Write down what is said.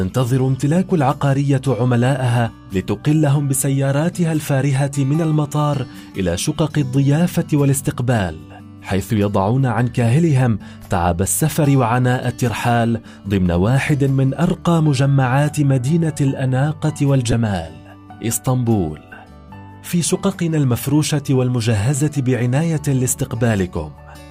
تنتظر امتلاك العقارية عملاءها لتقلهم بسياراتها الفارهة من المطار إلى شقق الضيافة والاستقبال حيث يضعون عن كاهلهم تعب السفر وعناء الترحال ضمن واحد من أرقى مجمعات مدينة الأناقة والجمال اسطنبول في شققنا المفروشه والمجهزه بعنايه لاستقبالكم